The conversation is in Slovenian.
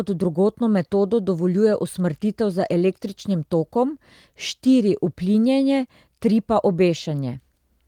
kot drugotno metodo dovoljuje usmrtitev z električnim tokom, štiri uplinjenje, tri pa obešenje.